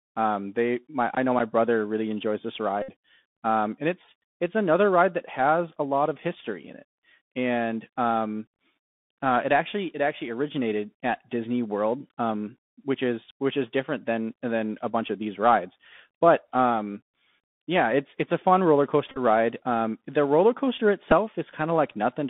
Um, they my I know my brother really enjoys this ride, um, and it's it's another ride that has a lot of history in it, and um, uh, it actually it actually originated at Disney World, um, which is which is different than than a bunch of these rides, but um, yeah, it's it's a fun roller coaster ride. Um, the roller coaster itself is kind of like nothing